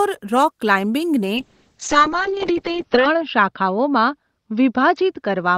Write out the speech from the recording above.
રોક ક્લાઇમ્બીંગને સામાન્ય રીતે ત્રણ શાખાઓમાં વિભાજિત કરવામાં